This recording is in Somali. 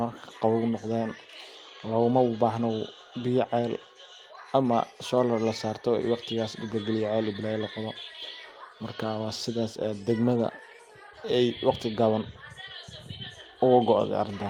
marka robab badan Aya lahele o qawoow noqden oo lomabahno celaal mark sidas aya ogagoede degmad.